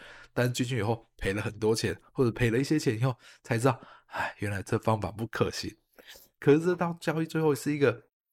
但是进去以后赔了很多钱，或者赔了一些钱以后才知道，哎，原来这方法不可行。可是这到交易最后是一个，